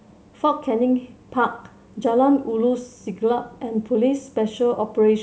Fort Canning Park Jalan Ulu Siglap and Police Special Operations